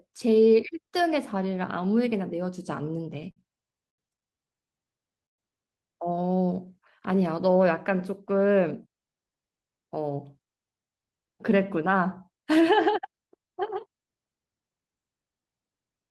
제일 1등의 자리를 아무에게나 내어주지 않는데. 어, 아니야. 너 약간 조금, 어, 그랬구나.